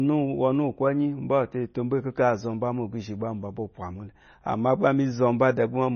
wùkɔyé gbá úmbá ɔkókò ópwá mole amán gbámi zò mbá dẽ gbá